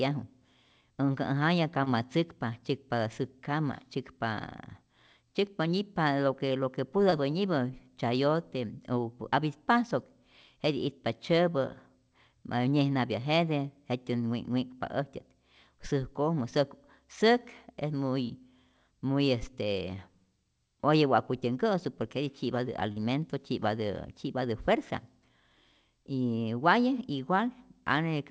aunque äj jaya kamatzäkpa, tzyäkpa syäk'kama, tzyäkpa nyip'pa lo que putäpä nyipa, chayote u apitpasok, jetij itpa tzyäpä, ma't yäjnapya jete jetyä't wi' wi'kpa äjtyä' säjkojmä, säk säk es muy muy estee, oye wa'kutyä nkä'su por que jetij tzyi'patä alimento, tzyi'patä ferza y waye igual, ane